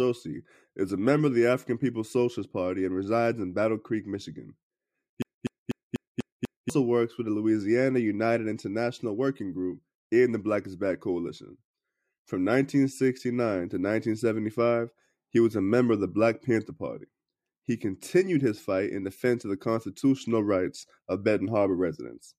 Oshosi is a member of the African People's Socialist Party and resides in Battle Creek, Michigan. He also works with the Louisiana United International Working Group in the Black is Back Coalition. From 1969 to 1975, he was a member of the Black Panther Party. He continued his fight in defense of the constitutional rights of Benton Harbor residents.